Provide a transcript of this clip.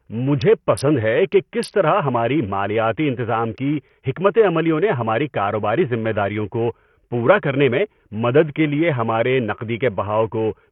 مجھے پسند ہے کہ کس طرح ہماری مالیاتی انتظام کی حکمت عملیوں نے ہماری کاروباری ذمہ داریوں کو پورا کرنے میں مدد کے لیے ہمارے نقدی کے بہاؤ کو